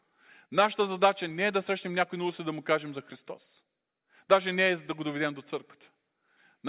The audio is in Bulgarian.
Нашата задача не е да срещнем някой на улица да му кажем за Христос. Даже не е да го доведем до църквата.